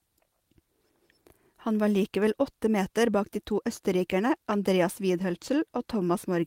Han var likevel åtte meter bak de to østerrikerne Andreas Widhölzl og Thomas